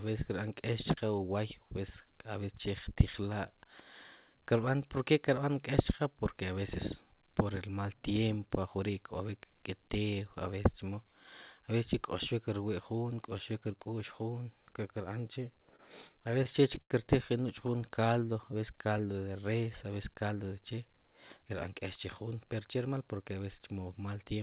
veces kirb'an k'ex chqee wu wooy pues a veces che qtijla', kirb'an porque kirb'an k'ex chqee, porque a veces por el mal tiempo, ajk'ori' kk'ob'ik kee tew a veces chemo, a veces kq'oxwik rwi' jun, kq'oxwik rk'ux jun, ke kirb'an chi', a veces chech kr tij qi' nuch' jun caldo, a veces caldo de res, a veces caldo de che, kirb'an k'ex chi jun, pero chermaal, porque a veces che mal tiempo